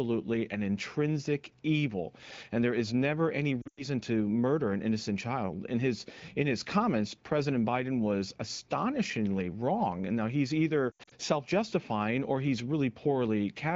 absolutely an intrinsic evil. And there is never any reason to murder an innocent child. In his in his comments, President Biden was astonishingly wrong. And now he's either self justifying or he's really poorly